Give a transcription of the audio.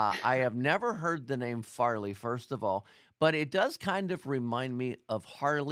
Uh, I have never heard the name Farley, first of all, but it does kind of remind me of Harley